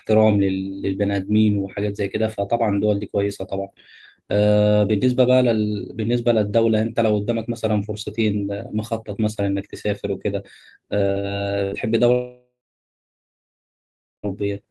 احترام لل- للبني آدمين وحاجات زي كده فطبعا الدول دي كويسة طبعا آه، بالنسبة بقى لل... بالنسبة للدولة أنت لو قدامك مثلا فرصتين آه، مخطط مثلا إنك تسافر وكده آه، بتحب دولة الأوروبية